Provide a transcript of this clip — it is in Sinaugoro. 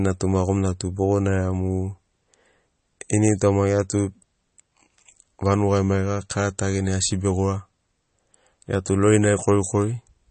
natuma tu gomina bogo naria mu ini toma gia tu vanugai maiga karata gia genai asi begora gia tu lorinai korikori